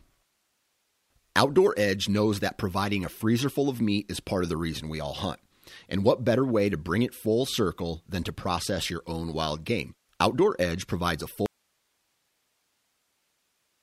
Outdoor Edge knows that providing a freezer full of meat is part of the reason we all hunt. And what better way to bring it full circle than to process your own wild game? Outdoor Edge provides a full